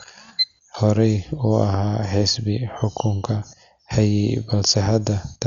hore u ahaa xisbi xukunka hayay balse hadda